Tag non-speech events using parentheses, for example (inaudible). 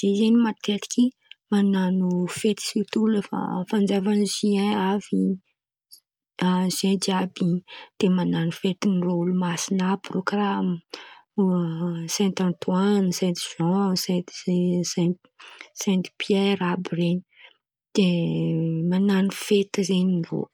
zay zen̈y matetiky man̈ano fety. Sirto rehefa fanjavan'ny zoin a- de zoin jiàby in̈y man̈ano fetin-drô olo-masin̈y àby rô Karà (laughs) sainta Antoany sain Zan, sainty Piera àby iren̈y. De man̈ano fety zen̈y ao,